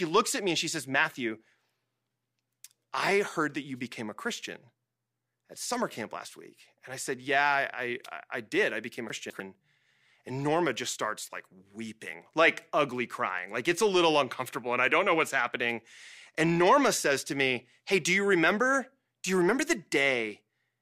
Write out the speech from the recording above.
looks at me and she says, Matthew, I heard that you became a Christian at summer camp last week. And I said, Yeah, I, I, I did. I became a Christian. And Norma just starts like weeping, like ugly crying. Like it's a little uncomfortable and I don't know what's happening. And Norma says to me, Hey, do you remember? Do you remember the day